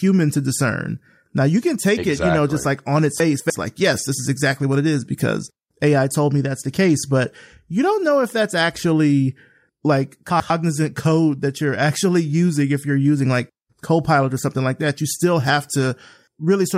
human to discern. Now you can take exactly. it, you know, just like on its face, like, yes, this is exactly what it is because AI told me that's the case, but you don't know if that's actually like cognizant code that you're actually using. If you're using like Copilot or something like that, you still have to really sort